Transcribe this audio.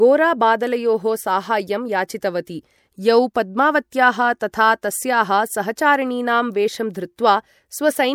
गोरा बादलयोः साहाय्यं याचितवती, यौ पद्मावत्याः तथा तस्याः सहचारिणीनां वेषं धृत्वा